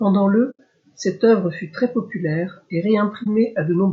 Pendant le cette œuvre fut très populaire et réimprimée à de nombreuses